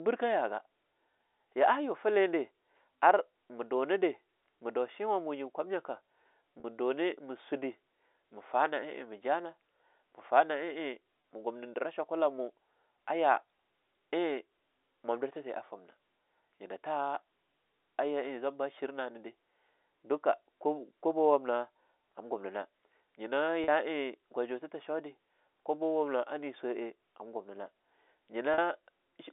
birkah yah'agah, ya'a yu file de ar mah dunada ma dau chiwahmunyi kwamnyaka, me dune me sude, ma fahna eing majah nah, ma fah na a eing mah gumdidrah shwakulamo, a yah eing mumdirtha the a femnah nyinah tha a yah eing zwab bah shir nah ne deh, dukah, kwabow wamnah ham gumnenah, nyina ya eing gwajutha shoo deh kwabow wamna a ne swa'e ham gumnina nyina tsh